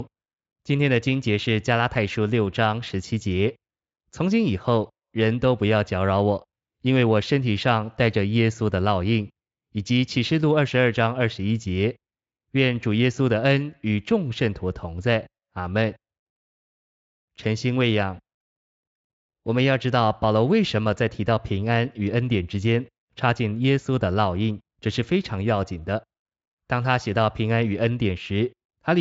今天的经节是加拉太书六章十七节：“从今以后，人都不要搅扰我，因为我身体上带着耶稣的烙印。”以及启示录二十二章二十一节：“愿主耶稣的恩与众圣徒同在。”阿门。诚心喂养，我们要知道保罗为什么在提到平安与恩典之间插进耶稣的烙印。这是非常要紧的。当他写到平安与恩典时，他里